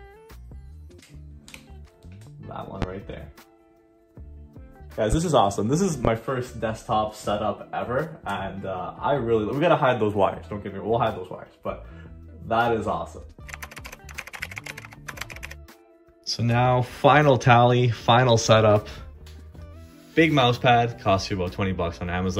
that one right there. Guys, this is awesome. This is my first desktop setup ever, and uh, I really, we gotta hide those wires, don't get me wrong, we'll hide those wires, but that is awesome. So now, final tally, final setup. Big mouse pad, costs you about 20 bucks on Amazon.